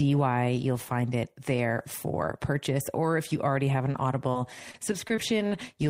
D Y, you'll find it there for purchase. Or if you already have an Audible subscription, you'll